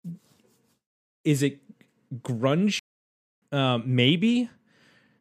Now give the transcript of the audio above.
is it grungy? Um, maybe